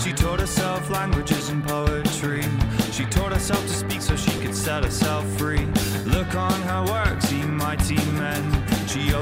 She taught herself languages and poetry. She taught herself to speak so she could set herself free. Look on her work, see mighty men. She